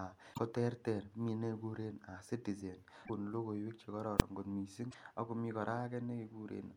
ko terter miten ne kekuren citizen konu logoiwek Che kororon kot mising ak komiten ak komiten kora ne kekuren